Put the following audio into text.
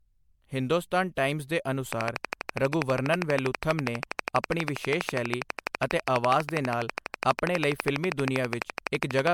Hindustan Times ਦੇ ਅਨੁਸਾਰ ਰਘੁਵਰਨਨ ਵੈਲੂਥਮ ਨੇ ਆਪਣੀ ਵਿਸ਼ੇਸ਼ ਸ਼ੈਲੀ ਅਤੇ ਆਵਾਜ਼ ਦੇ ਨਾਲ ਆਪਣੇ ਲਈ ਫ਼ਿਲਮੀ ਦੁਨੀਆਂ ਵਿੱਚ ਇੱਕ ਜਗ੍ਹਾ